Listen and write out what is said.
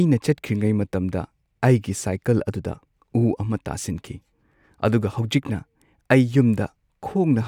ꯑꯩꯅ ꯆꯠꯈ꯭ꯔꯤꯉꯩ ꯃꯇꯝꯗ ꯑꯩꯒꯤ ꯁꯥꯏꯀꯜ ꯑꯗꯨꯗ ꯎ ꯑꯃ ꯇꯥꯁꯤꯟꯈꯤ, ꯑꯗꯨꯒ ꯍꯧꯖꯤꯛꯅ ꯑꯩ ꯌꯨꯝꯗ ꯈꯣꯡꯅ